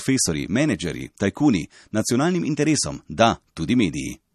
profesorji, menedžerji, tajkuni, nacionalnim interesom, da, tudi mediji.